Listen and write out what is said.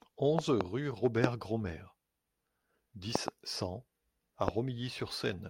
onze rue Robert Graumer, dix, cent à Romilly-sur-Seine